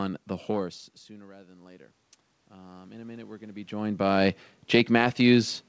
the horse sooner rather than later. Um, in a minute, we're going to be joined by Jake Matthews,